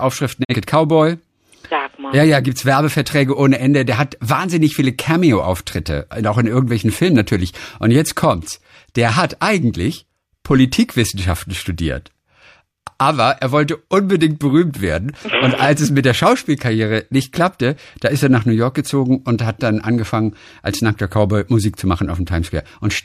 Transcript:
Aufschrift Naked Cowboy. Sag mal. Ja, ja, gibt es Werbeverträge ohne Ende. Der hat wahnsinnig viele Cameo-Auftritte, auch in irgendwelchen Filmen natürlich. Und jetzt kommt's. Der hat eigentlich Politikwissenschaften studiert. Aber er wollte unbedingt berühmt werden. Und als es mit der Schauspielkarriere nicht klappte, da ist er nach New York gezogen und hat dann angefangen, als nackter Cowboy Musik zu machen auf dem Times Square. Und